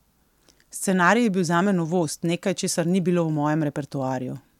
Scenarij je bil zame novost, nekaj česar ni bilo v mojem repertoarju.